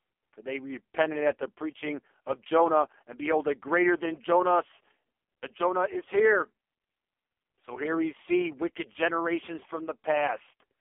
For they repented at the preaching of Jonah, and behold, a greater than Jonas, a uh, Jonah is here. So here we see wicked generations from the past